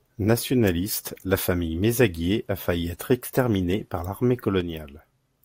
Nationaliste, la famille Mezaguer a failli être exterminée par l'armée coloniale.